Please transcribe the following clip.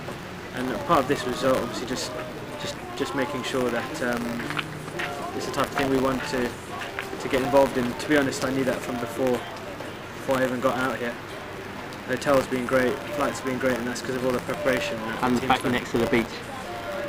And part of this was uh, obviously just just just making sure that um, it's the type of thing we want to to get involved in. To be honest, I knew that from before before I even got out here. Hotels been great, flights being great, and that's because of all the preparation. And, and the fact you're next to the beach.